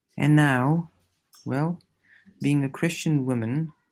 And now...well, being a Christian woman,